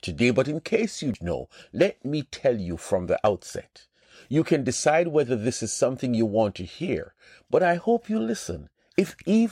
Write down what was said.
today, but in case you know, let me tell you from the outset. You can decide whether this is something you want to hear, but I hope you listen, if even